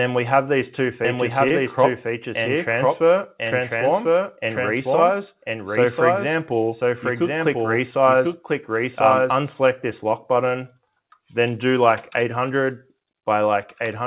then we have these two features here, crop and transfer, transform and resize. So for example, you could click resize, um, unselect this lock button, then do like 800 by like